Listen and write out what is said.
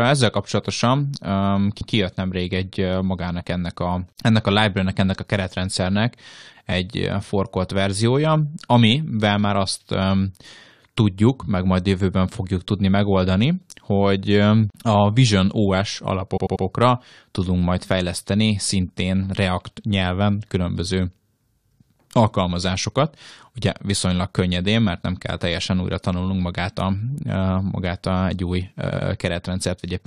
ezzel kapcsolatosan kijött nemrég egy magának ennek a, ennek a library-nek, ennek a keretrendszernek egy forkolt verziója, amivel már azt tudjuk, meg majd jövőben fogjuk tudni megoldani, hogy a Vision OS alapokra tudunk majd fejleszteni szintén React nyelven különböző alkalmazásokat, ugye viszonylag könnyedén, mert nem kell teljesen újra tanulnunk magát a, magát a egy új keretrendszert, vagy éppen